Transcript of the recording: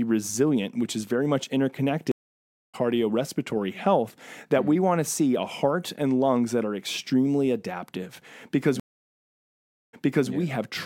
resilient, which is very much interconnected cardiorespiratory health, that mm-hmm. we want to see a heart and lungs that are extremely adaptive because yeah. we have